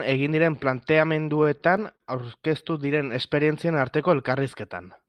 egin diren planteamenduetan, aurkeztu diren esperientzien arteko elkarrizketan...